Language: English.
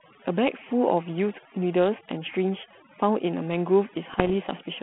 a bag full of used needles and syringes found in a mangrove is highly suspicious